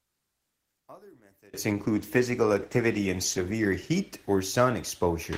Other methods include physical activity in severe heat or sun exposure.